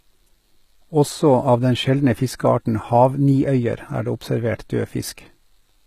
Også av den sjeldne fiskearten "hav-niøyer" er det observert død fisk.